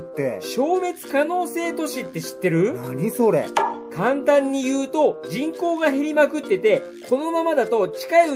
って。消滅可能性都市って知ってる何それ簡単に言うと、人口が減りまくってて、このままだと近い